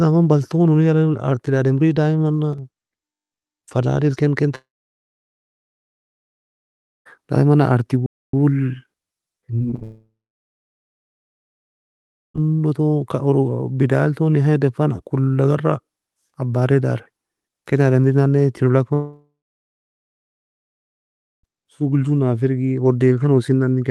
man banton uney galag artil ademri daymana, fala adem ken ken daymana arty gole mando ton ka oro bidayal ton نهاية defan كل agara عبارة ea dary, ken ademri nanne tenolak soghil jonanga firgi, oddieka ken osenani